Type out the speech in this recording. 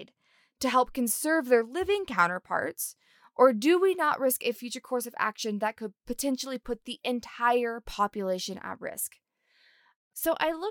to help conserve their living counterparts? Or do we not risk a future course of action that could potentially put the entire population at risk? So I looked